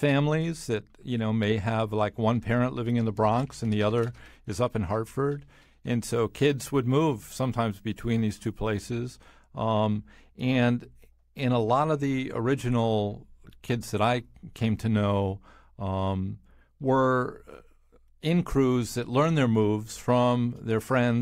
families that, you know, may have like one parent living in the Bronx and the other is up in Hartford. And so kids would move sometimes between these two places. Um, and in a lot of the original kids that I came to know, um, were uh, in crews that learned their moves from their friends